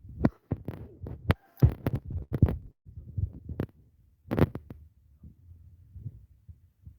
Ore papai lenye na Osilamui ore ngotonye na enkairukoni.